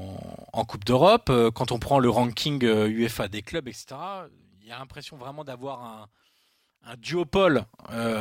en, Coupe d'Europe, quand on prend le ranking UEFA des clubs, etc., il y a l'impression vraiment d'avoir un, un duopole